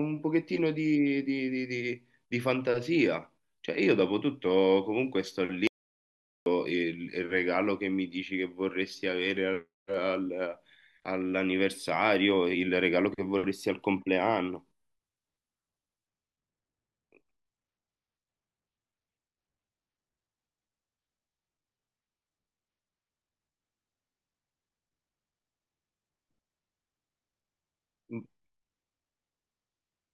pochettino di, di- di- di- di fantasia. Cioè, io dopo tutto comunque sto lì ricordo il, il regalo che mi dici che vorresti avere al- al- all'anniversario, il regalo che vorresti al compleanno.